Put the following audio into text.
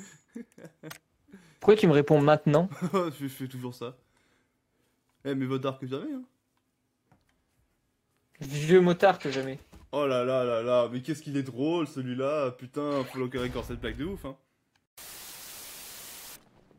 Pourquoi tu me réponds maintenant oh, je, fais toujours ça. Eh, mais motard que jamais, hein. Vieux motard que jamais. Oh là là là là, mais qu'est-ce qu'il est drôle celui-là. Putain, faut le cette plaque de ouf, hein.